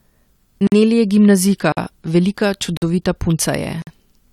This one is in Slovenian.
Neli je gimnazijka, velika, čudovita punca je.